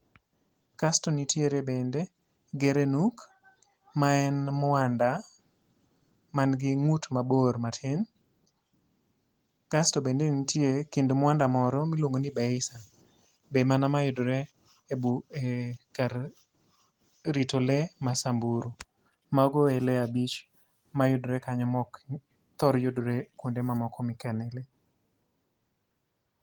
kasto nitiere bende gerenuk ma en mwanda man gi ngut mabor matin kasto bende nitie kit mwanda moro miluongo ni Beisa be mana mayudre e kar rito le ma samburu, mago e lee abich mayudore kanyo ma ok thor yudore kuonde mamoko ma ikane le.